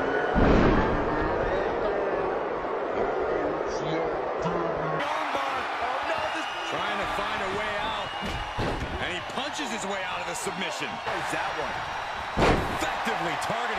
punches his way out of the submission. There's that one. Effectively targeting